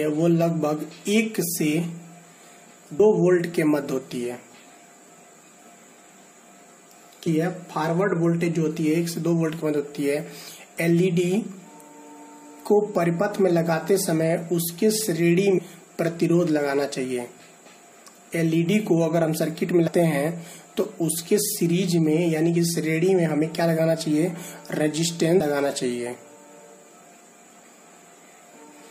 वो लगभग एक से दो वोल्ट के मध्य होती है है फॉरवर्ड वोल्टेज जो होती है एक से दो वोल्ट के मध्य होती है एलईडी को परिपथ में लगाते समय उसके श्रेणी प्रतिरोध लगाना चाहिए एलईडी को अगर हम सर्किट में लगाते हैं तो उसके सीरीज में यानी कि श्रेणी में हमें क्या लगाना चाहिए रेजिस्टेंस लगाना चाहिए